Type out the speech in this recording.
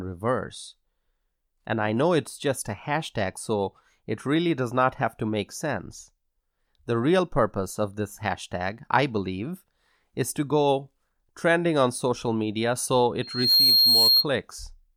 reverse. And I know it's just a hashtag, so it really does not have to make sense. The real purpose of this hashtag, I believe, is to go trending on social media so it receives more clicks.